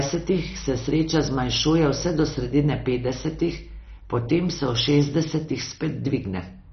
dvajsetih se sreča zmanjšuje vse do sredine petdesetih, potem se v šestdesetih spet dvigne.